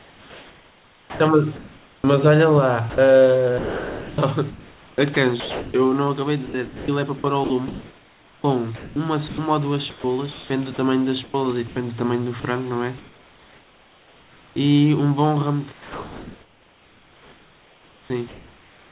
Então, mas, mas olha lá, ah, só a canja, eu não acabei de dizer, aquilo é para pôr ao lume com uma, uma ou duas cebolas, depende do tamanho das cebolas e depende do tamanho do frango, não é? E um bom ramo de salsa, sim.